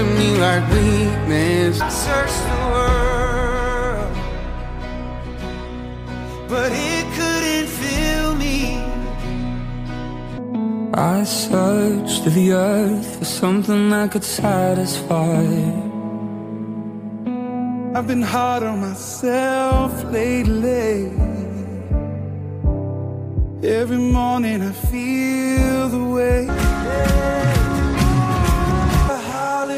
to me like weakness I search the world But it couldn't fill me I searched the earth for something that could satisfy I've been hard on myself lately Every morning I feel the way.